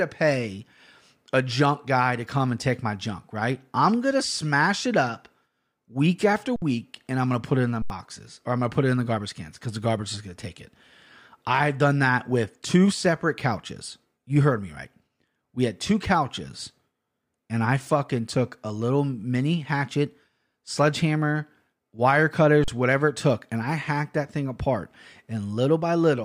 to pay a junk guy to come and take my junk, right? I'm going to smash it up week after week and I'm going to put it in the boxes or I'm going to put it in the garbage cans because the garbage is going to take it. I've done that with two separate couches. You heard me right. We had two couches, and I fucking took a little mini hatchet, sledgehammer, wire cutters, whatever it took, and I hacked that thing apart. And little by little,